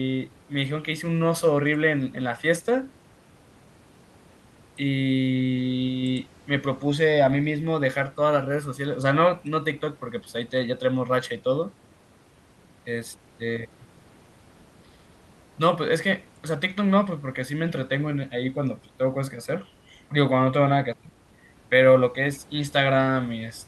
me dijeron que hice un oso horrible en, en la fiesta y me propuse a mí mismo dejar todas las redes sociales, o sea, no, no TikTok porque pues ahí te- ya traemos racha y todo. Este, No, pues es que, o sea, TikTok no, pues porque así me entretengo en- ahí cuando pues, tengo cosas que hacer. Digo, cuando no tengo nada que hacer. Pero lo que es Instagram, y